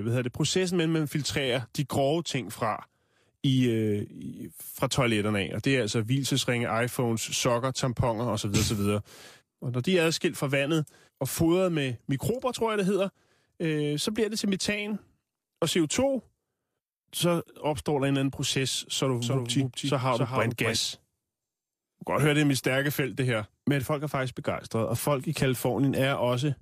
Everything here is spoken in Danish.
hvad hedder det, processen med, at man filtrerer de grove ting fra i, øh, i, fra toiletterne af. Og det er altså hvilsesringe, iPhones, sokker, tamponer osv. osv. Og når de er adskilt fra vandet og fodret med mikrober, tror jeg det hedder, øh, så bliver det til metan og CO2, så opstår der en eller anden proces, så du, vupti, så har du gas. Du kan godt høre, det er mit stærke felt, det her. Men folk er faktisk begejstrede, og folk i Kalifornien er også,